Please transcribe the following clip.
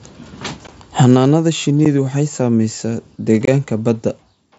Xannaanada shinnidu waxay saamaysaa deegaanka badda.